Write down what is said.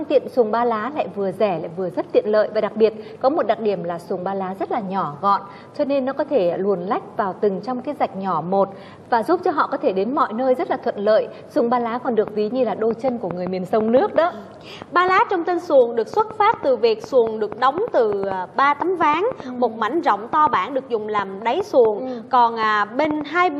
tiện xuồng ba lá lại vừa rẻ lại vừa rất tiện lợi và đặc biệt có một đặc điểm là xuồng ba lá rất là nhỏ gọn cho nên nó có thể luồn lách vào từng trong cái rạch nhỏ một và giúp cho họ có thể đến mọi nơi rất là thuận lợi xuồng ba lá còn được ví như là đôi chân của người miền sông nước đó ba lá trong tên xuồng được xuất phát từ việc xuồng được đóng từ À, ba tấm ván, ừ. một mảnh rộng to bản được dùng làm đáy xuồng, ừ. còn à, bên hai